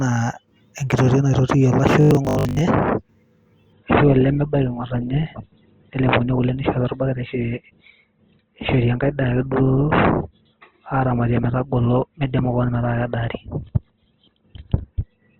naa enkitotio naitotii olashe otua ng'otonye ashu aa olemebaiki ng'otonye, nlepuni ake kule nishori arashu kulie daiki ake aaramt metagolo metaa kedaari.